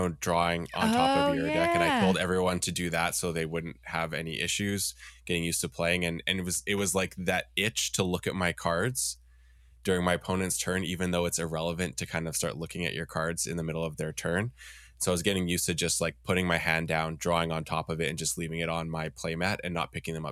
drawing on oh, top of oh, your yeah. deck. And I told everyone to do that so they wouldn't have any issues getting used to playing. And and it was it was like that itch to look at my cards during my opponent's turn, even though it's irrelevant to kind of start looking at your cards in the middle of their turn. So I was getting used to just like putting my hand down, drawing on top of it, and just leaving it on my playmat and not picking them up